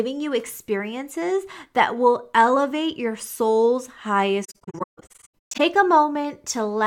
giving you experiences that will elevate your soul's highest growth. Take a moment to let